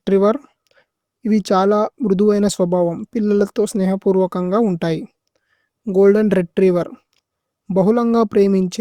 Retriever ഇവി ഛല മുര്ദുവയന। സ്വബവമ് പില്ലലഥോ സ്നേഹപുര്വകന്ഗ ഉന്തയി ഗോല്ദേന് രേത്രിഏവേര് ബഹുലന്ഗ പ്രേമിന്ഛു